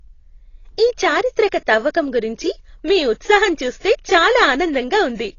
ఈ చారిత్రక తవ్వకం గురించి మీ ఉత్సాహం చూస్తే చాలా ఆనందంగా ఉంది!